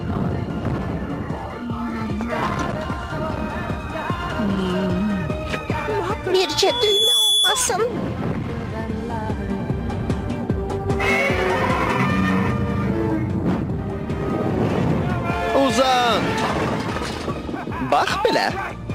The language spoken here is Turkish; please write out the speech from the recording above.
Birce düğme olmasın. Uzan. Bak bile.